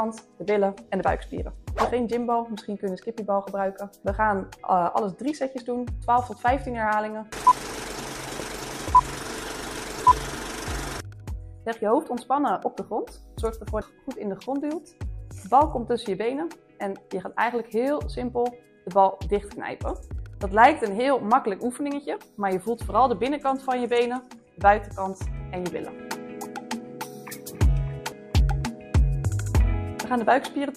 de billen en de buikspieren. je geen gymbal, misschien kunnen we skippybal gebruiken. We gaan eh, alles drie setjes doen, 12 tot 15 herhalingen. Leg je hoofd ontspannen op de grond. Zorg ervoor rug goed in de grond duwt. De bal komt tussen je benen en je gaat eigenlijk heel simpel de bal dichtknijpen. Dat lijkt een heel makkelijk oefeningetje, maar je voelt vooral de binnenkant van je benen, de buitenkant en je billen. We gaan de buikspieren